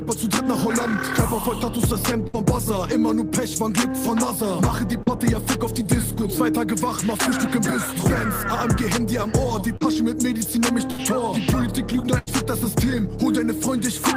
Paper zu dritt nach Holland. Rapper voll Tattoos, das Hemd von Buzzer. Immer nur Pech, wann Glück von NASA. Mache die Platte, ja fick auf die Disco. Zwei Tage wach, mach Frühstück im Bistro. Fans, AMG Handy am Ohr, die Tasche mit Medizin, nehm ich Doktor. Die Politik lügner, ich fick das System. Hol deine Freunde, ich fick